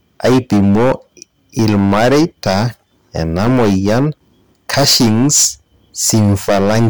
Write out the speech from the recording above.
aipimo ilmaireita ena moyian Cushing's symphalangism?